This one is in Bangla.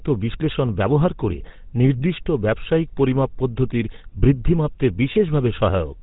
বিশ্লেষণ ব্যবহার ক’রে নির্দিষ্ট ব্যবসায়িক পরিমাপ পদ্ধতির বৃদ্ধি মাপতে বিশেষ ভাবে সহায়ক।